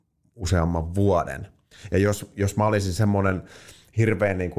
useamman vuoden. Ja jos, jos mä olisin semmoinen hirveän niin